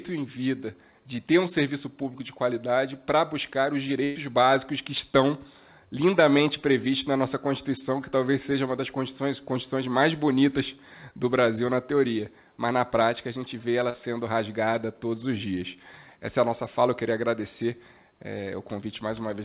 em vida de ter um serviço público de qualidade para buscar os direitos básicos que estão lindamente previstos na nossa Constituição, que talvez seja uma das constituições, constituições mais bonitas do Brasil na teoria, mas na prática a gente vê ela sendo rasgada todos os dias. Essa é a nossa fala, eu queria agradecer é, o convite mais uma vez